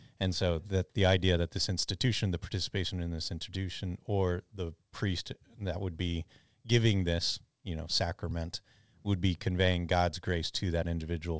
And so that the idea that this institution, the participation in this institution, or the priest that would be giving this, you know, sacrament would be conveying God's grace to that individual